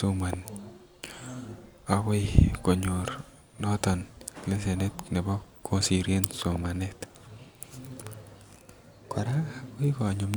somoni agoi konyor noton kesenit nebo kosir en somanet. Koraa ko kinyumnyum